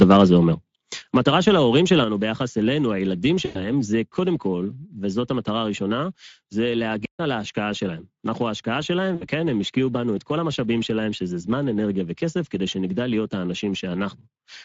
הדבר הזה אומר. המטרה של ההורים שלנו ביחס אלינו, הילדים שלהם, זה קודם כל, וזאת המטרה הראשונה, זה להגן על ההשקעה שלהם. אנחנו ההשקעה שלהם, וכן, הם השקיעו בנו את כל המשאבים שלהם, שזה זמן, אנרגיה וכסף, כדי שנגדל להיות האנשים שאנחנו.